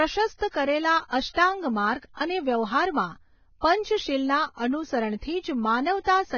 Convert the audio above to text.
પ્રશસ્ત કરેલા અષ્ટાંગ માર્ગ અને વ્યવહારમાં પંચશીલના અનુસરણથી જ માનવતા